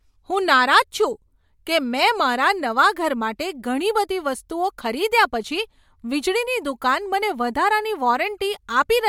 હું નારાજ છું કે મેં મારા નવા ઘર માટે ઘણી બધી વસ્તુઓ ખરીદ્યા પછી વીજળીની દુકાન મને વધારાની વોરંટી આપી